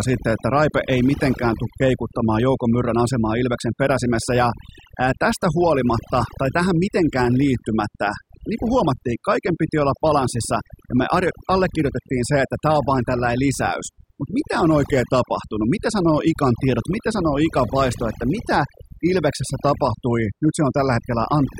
sitten, että Raipe ei mitenkään tule keikuttamaan Jouko Myrrän asemaa Ilveksen peräsimessä ja ää, tästä huolimatta tai tähän mitenkään liittymättä niin kuin huomattiin, kaiken piti olla balanssissa ja me allekirjoitettiin se, että tämä on vain tällainen lisäys. Mutta mitä on oikein tapahtunut? Mitä sanoo Ikan tiedot? Mitä sanoo Ikan vaisto? Että mitä Ilveksessä tapahtui? Nyt se on tällä hetkellä Antti